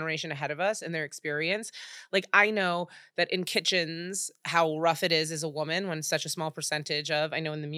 generation ahead of us and their experience like i know that in kitchens how rough it is as a woman when such a small percentage of i know in the